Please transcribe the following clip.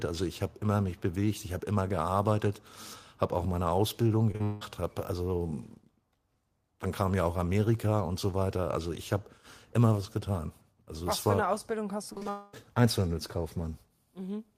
Also ich habe immer mich bewegt, ich habe immer gearbeitet, habe auch meine Ausbildung gemacht, habe also dann kam ja auch Amerika und so weiter. Also ich habe immer was getan. Also was es war, für eine Ausbildung hast du gemacht? Einzelhandelskaufmann. Mhm.